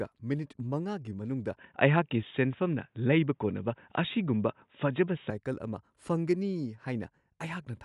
minute ꯵ꯒꯤ ꯃꯅꯨꯡꯗ ꯑꯩꯍꯥꯛꯀꯤ ꯁꯦꯟꯐꯝꯅ ꯂꯩꯕ ꯀꯣꯟꯅꯕ ꯑꯁꯤꯒꯨꯝꯕ ꯐꯖꯕ ꯁꯥꯏꯀꯜ ꯑꯃ ꯐꯪꯒꯅꯤ ꯍꯥꯏꯅ ꯑꯩꯍꯥꯛꯅ